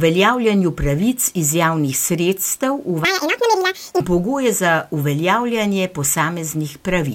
uveljavljanju pravic iz javnih sredstev uvaja enotna merila in pogoje za uveljavljanje posameznih